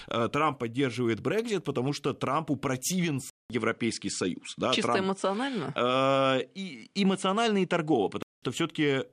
Э, Трамп поддерживает Брекзит, потому что Трампу противен сам Европейский Союз. Да, Чисто Трамп... эмоционально? и, эмоционально и торгово, потому что все-таки